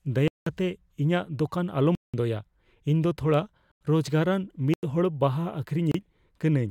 ᱫᱟᱭᱟ ᱠᱟᱛᱮᱫ ᱤᱧᱟᱜ ᱫᱳᱠᱟᱱ ᱟᱞᱚᱢ ᱵᱚᱱᱫᱚᱭᱟ ᱾ ᱤᱧ ᱫᱚ ᱛᱷᱚᱲᱟ ᱨᱳᱡᱜᱟᱨᱟᱱ ᱢᱤᱫ ᱦᱚᱲ ᱵᱟᱦᱟ ᱟᱹᱠᱷᱨᱤᱧᱤᱡ ᱠᱟᱹᱱᱟᱹᱧ